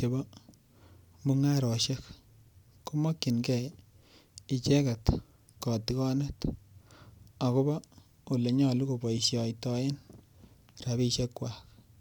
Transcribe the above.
chebo mung'arosiek komokinge icheget kotikonet agobo ole nyolu koboisiotoen rabishek kwak.